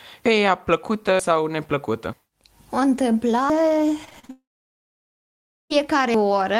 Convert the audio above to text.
Fie ea plăcută sau neplăcută. O întâmplare fiecare oră